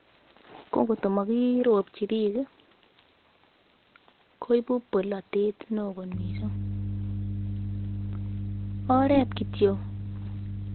ko kotomokiropchi biik koibu bolotet neo kot mising. Oret kityo